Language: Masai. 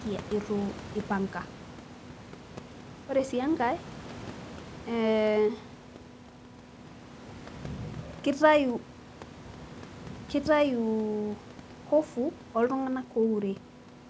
ipanga. ore sii enake, ee kitayu hofu ooltungank ooure